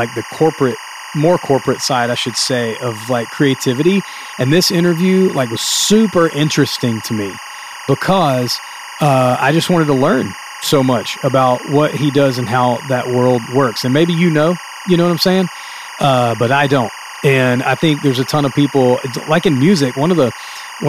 like the corporate, more corporate side, I should say, of like creativity. And this interview, like, was super interesting to me because uh, I just wanted to learn so much about what he does and how that world works. And maybe you know, you know what I'm saying? Uh, but I don't. And I think there's a ton of people like in music. One of the one